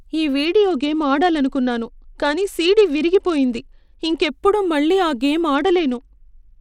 ఈ video game ఆడాలనుకున్నాను కానీ సీడీ విరిగిపోయింది. ఇంకెప్పుడూ మళ్ళీ ఆ గేమ్ ఆడలేను.